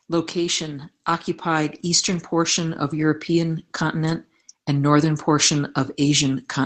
Location: Occupied eastern portion of European continent and northern portion of Asian